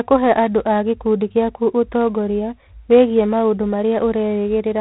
kũhe andũ a gĩkundi gĩaku ũtongoria wĩgiĩ maũndũ marĩa ũrerĩgĩrĩra